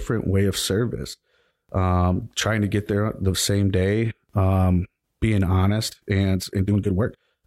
different way of service. Um, trying to get there the same day, um, being honest and and doing good work.